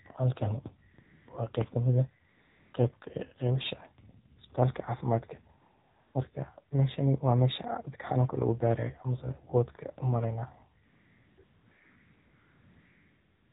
Halkani waa geb kamiid ah qebasha isbitalka cafimaadka, marka meshani waa mesha dadka xanusan lagu barayo waxan umaleyneya wodka dadka lagu baro.